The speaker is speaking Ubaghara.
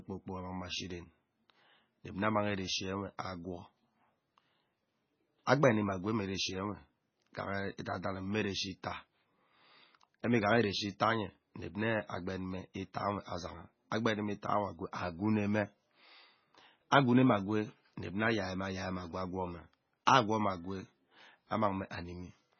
kpoo kpok amangme ashi deen inep nne amang ereshi uwe agwoo agbem mme agwee ume ereshi nwe ighaha edad enime mme ereshi itaa mme ighaha ereshi ita nye inep nne agbenme itame asagha agbenime ita eme agwee agwueme, agwuneme agwee inep nma ayiame, ayiame agwee agwome agwome agwee amangme amimi